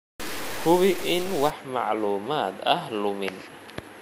Hubi in aan wax macluumaad ah lumin.